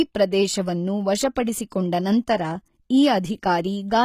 ಪ್ರದೇಶವನ್ನು ವಶಪಡಿಸಿಕೊಂಡ ನಂತರ ಈ ಅಧಿಕಾರಿ